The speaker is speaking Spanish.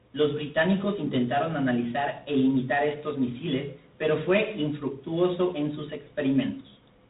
Los británicos intentaron analizar e imitar estos misiles, pero fue infructuoso en sus experimentos.